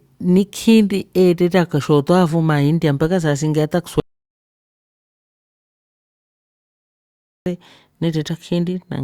nikihindi etretra keshooto afuma india mpaka saa singi hata kiswahili ashule netretra kihindi